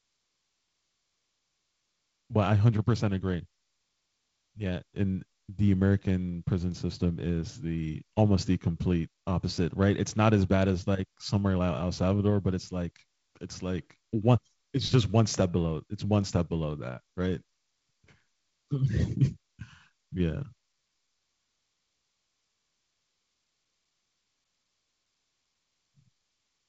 well i 100% agree Yeah, and the American prison system is the almost the complete opposite, right? It's not as bad as like somewhere like El Salvador, but it's like it's like one it's just one step below. It's one step below that, right? yeah.